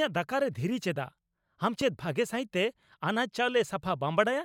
ᱫᱟᱠᱟᱨᱮ ᱫᱷᱤᱨᱤ ᱪᱮᱫᱟᱜ ? ᱟᱢ ᱪᱮᱫ ᱵᱷᱟᱜᱮ ᱥᱟᱹᱦᱤᱫ ᱛᱮ ᱟᱱᱟᱡ ᱪᱟᱣᱞᱮ ᱥᱟᱯᱷᱟ ᱵᱟᱢ ᱵᱟᱰᱟᱭᱟ